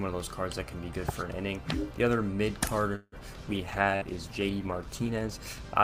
one of those cards that can be good for an inning. The other mid card we have is JD Martinez.